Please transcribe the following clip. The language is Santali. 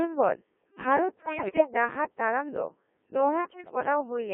ᱱᱚᱵᱷᱮᱢᱵᱚᱨ ᱵᱷᱟᱨᱚᱛ ᱛᱟᱞᱟᱛᱮ ᱰᱟᱦᱟᱨ ᱛᱟᱲᱟᱢ ᱫᱚ ᱫᱚᱲᱦᱟᱛᱮ ᱠᱚᱨᱟᱣ ᱦᱳᱭ